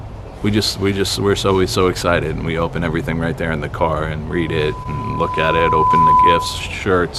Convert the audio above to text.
we just we just we're so, always so excited, and we open everything right there in the car and read it and look at it, open the gifts, shirts,